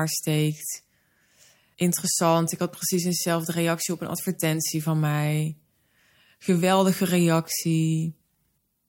steekt. Interessant. Ik had precies dezelfde reactie op een advertentie van mij. Geweldige reactie.